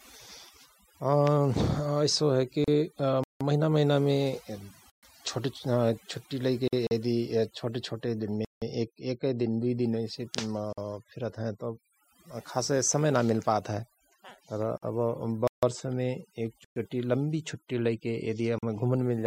ऐसो हय कि अ महिना महिनामे छुट छुट्टिालैके यदि छोटे छोटे दिनमे एकय दिन दुई दिन ऐसि फिरत हयं तओ खासय समय ना मिलपात हय तर अव बर्षमे एक चोटी लम्वी छुट्टी लैके यदि हमय घुमन मिलजाय